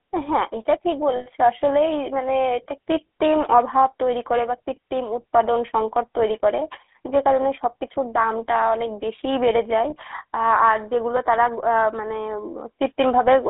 হ্যাঁ এটা ঠিক বলেছো আসলেই মানে এটা কৃত্রিম অভাব তৈরি করে বা কৃত্রিম উৎপাদন সংকট তৈরি করে যে কারণে সবকিছুর দামটা অনেক বেশি বেড়ে যায় আহ, আর যেগুলো তারা আহ, মানে কৃত্রিম ভাবে